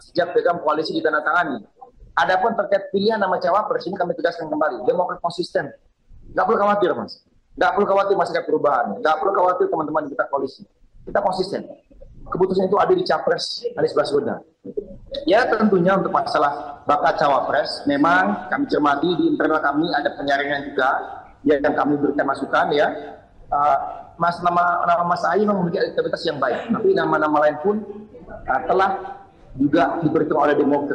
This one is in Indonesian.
sejak pegang koalisi ditandatangani. Adapun terkait pilihan nama cawapres ini kami tegaskan kembali, Demokrat konsisten Nggak perlu khawatir, Mas. Nggak perlu khawatir masih ada perubahan. Nggak perlu khawatir teman-teman kita koalisi. Kita konsisten. Keputusan itu ada di Capres Anies Baswedan. Ya tentunya untuk masalah bakal cawapres, memang kami cermati di internal kami ada penyaringan juga yang kami berikan masukan ya. Uh, mas nama nama Mas Ayi memiliki elektabilitas yang baik, tapi nama-nama lain pun uh, telah juga diberitahu oleh Demokrat.